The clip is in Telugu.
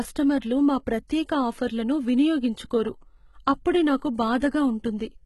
కస్టమర్లు మా ప్రత్యేక ఆఫర్లను వినియోగించుకోరు. అప్పుడే నాకు బాధగా ఉంటుంది.